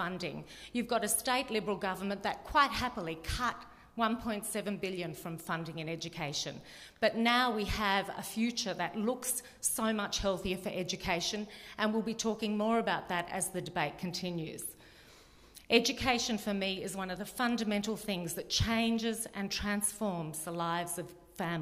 funding. You've got a state Liberal government that quite happily cut 1.7 billion from funding in education. But now we have a future that looks so much healthier for education, and we'll be talking more about that as the debate continues. Education for me is one of the fundamental things that changes and transforms the lives of